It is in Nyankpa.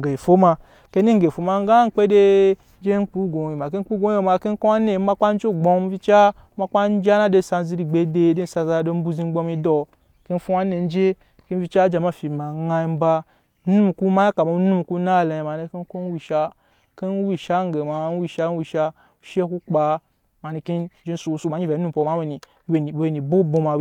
age efo ma keni eŋga fo ma ga oŋmkpede je kpa going ma je kpa going ma ke kom anet emakpa je ogbɔm vica makpa je har ede sanzara eŋmgbe edei edei sanzara buzi oŋmgbɔm edɔ ke fum anet je vica ka ja ma amfibi ma ŋai ba onum. ma yakama onum ko naŋ elɛm ma neen ko wusha aŋge ma en wusha wusha wusha oshe ko kpa ma neken je so oso ma vɛ onumpɔ ma we ni ebɔm obɔm awa